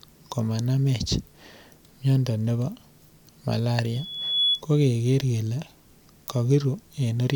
komanamech miondo nebo maleria ko kekerer kele kakiru en